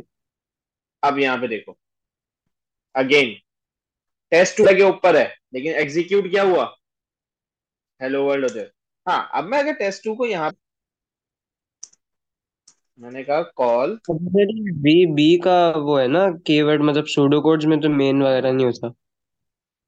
अब यहाँ पे देखो अगेन टेस्ट टू अलग ऊपर है लेकिन एग्जीक्यूट क्या हुआ हेलो वर्ल्ड उधर हाँ अब मैं अगर टेस्ट टू को यहाँ मैंने कहा कॉल बी बी का वो है ना कीवर्ड मतलब सूडो कोड्स में तो मेन वगैरह नहीं होता